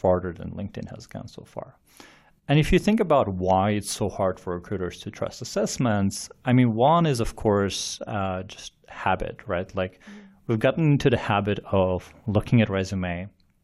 farther than LinkedIn has gone so far. And if you think about why it's so hard for recruiters to trust assessments, I mean, one is, of course, uh, just habit, right? Like, mm-hmm. we've gotten into the habit of looking at resume,